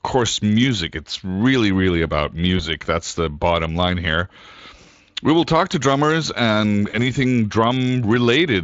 course, music. It's really, really about music. That's the bottom line here. We will talk to drummers and anything drum related,